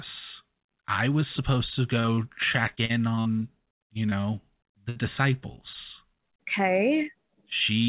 us. I was supposed to go check in on, you know, the disciples. Okay.